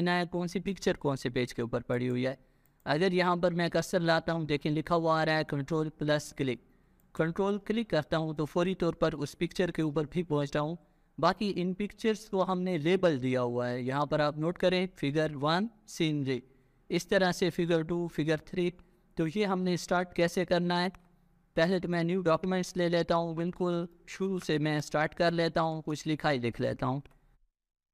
देना है कौन सी पिक्चर कौन से पेज के ऊपर पड़ी हुई है अगर यहाँ पर मैं कसर लाता हूँ देखें लिखा हुआ आ रहा है control plus click control click करता हूँ तो फौरी तौर पर उस पिक्चर के ऊपर भी पहुँचता हूँ बाकी इन पिक्चर्स को हमने लेबल दिया हुआ है यहाँ पर आप नोट करें फिगर वन सीनरी इस तरह से फिगर टू फिगर थ्री तो ये हमने स्टार्ट कैसे करना है पहले तो मैं न्यू डॉक्यूमेंट्स ले लेता हूँ बिल्कुल शुरू से मैं स्टार्ट कर लेता हूँ कुछ लिखाई लिख लेता हूँ